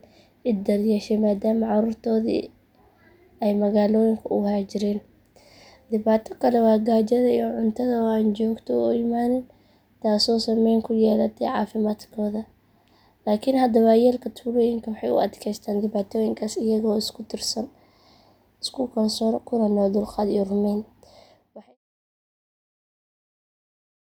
cid daryeesha maadaama caruurtoodii ay magaalooyinka u haajireen. Dhibaato kale waa gaajada iyo cuntada oo aan joogto u imaanin taasoo saameyn ku yeelata caafimaadkooda. Laakiin haddana waayeelka tuulooyinka waxay u adkeystaan dhibaatooyinkaas iyaga oo isku tiirsan, isku kalsoon, kuna nool dulqaad iyo rumayn. Waxay ka helaan taageero deriska iyo bulshada ku